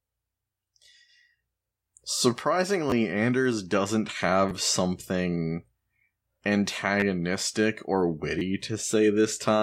Surprisingly, Anders doesn't have something antagonistic or witty to say this